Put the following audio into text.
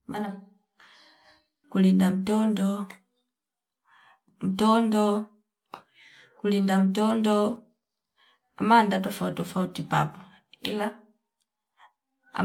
maana kulinda mtondo, mtondo kulinda mtondo amada tafouti tafouti papo ila